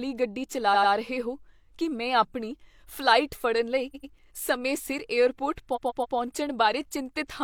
ਗੱਡੀ ਚੱਲਾ ਰਹੇ ਹੋ ਕੀ ਮੈਂ ਆਪਣੀ ਫ਼ਲਾਈਟ ਫੜਨ ਲਈ ਸਮੇਂ ਸਿਰ ਏਅਰਪੋਰਟ ਪਹੁੰਚਣ ਬਾਰੇ ਚਿੰਤਤ